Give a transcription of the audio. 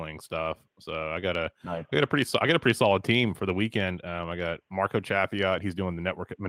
stuff. So I got a nice. I got a pretty I got a pretty solid team for the weekend. Um, I got Marco Chaffiot. He's doing the network